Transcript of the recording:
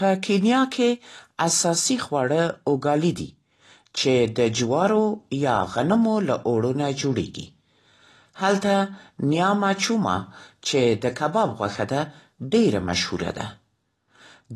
په کینیا کې اساسي خواړه «اوګالي» دي، چې د جوارو یا غنمو له اوړو نه جوړېږي. هلته «نیاما چوما» چې د کباب غوښه ده، ډېره مشهوره ده.